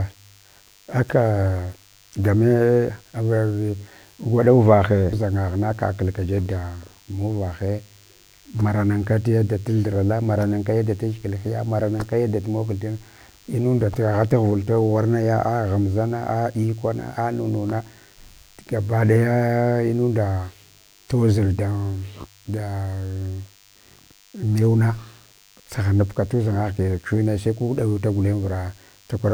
gwaɗu vahahe uʒangaghna kaw jeb da muvahe maranakat yada tathurala maranaka yada taghigal hiyu maranaka yada tumogol tina, inunda agha taghval ulrna ya aghanʒana, a lkwana, a nununa tgabadaya inunda toʒul dan dan mewna tsaghanabka tuʒangagha gi ndech, neche ku ɗauta gulen vura, takwara